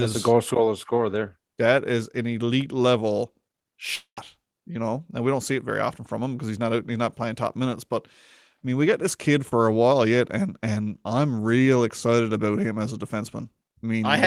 that's a goal scorer score there. That is an elite level shot. You know, and we don't see it very often from him because he's not he's not playing top minutes. But I mean, we got this kid for a while yet, and and I'm real excited about him as a defenseman. I mean, I had